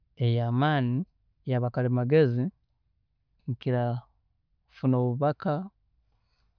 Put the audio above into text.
eyamaani, eyaaba karimagezi nkira kufuna obubaka